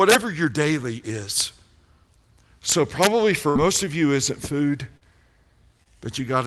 Whatever your daily is. So, probably for most of you, isn't food, but you got